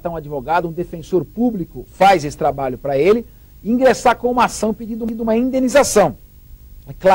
um advogado, um defensor público faz esse trabalho para ele, ingressar com uma ação pedindo uma indenização. É